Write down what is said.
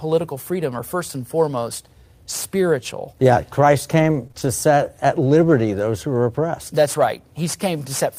political freedom are first and foremost spiritual. Yeah, Christ came to set at liberty those who were oppressed. That's right. He came to set